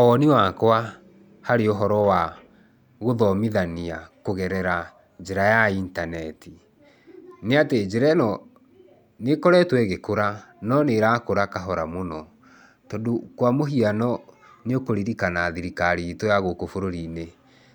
Mawoni wakwa harĩ ũhoro wa gũthomithania kũgerera njĩra ya intaneti nĩ atĩ njĩra ĩno nĩkoretwo ĩgĩkũra no nĩ ĩrakũra kahora mũno tondũ kwa mũhiano, nĩ ũkũririkana thirikari itũ ya gũkũ bũrũri-inĩ,